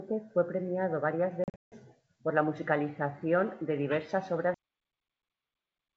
fue premiado varias veces por la musicalización de diversas obras